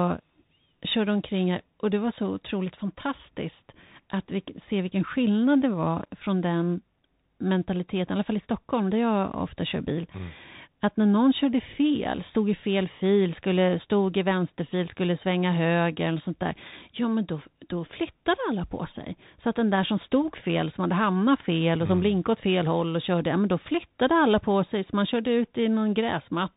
körde omkring här. Och det var så otroligt fantastiskt att vi, se vilken skillnad det var från den mentaliteten, i alla fall i Stockholm, där jag ofta kör bil, mm att när någon körde fel, stod i fel fil, skulle, stod i vänsterfil, skulle svänga höger eller sånt där, ja men då, då flyttade alla på sig. Så att den där som stod fel, som hade hamnat fel och som mm. blinkade åt fel håll och körde, ja, men då flyttade alla på sig. Så man körde ut i någon gräsmatta